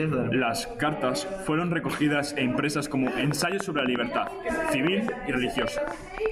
Las "Cartas" fueron recogidas e impresas como "Ensayos sobre la libertad, civil y religiosa".